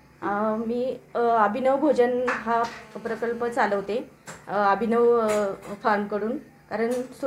मी अभिनव भोजन हा प्रकल्प चालवते अभिनव फार्मकडून कारण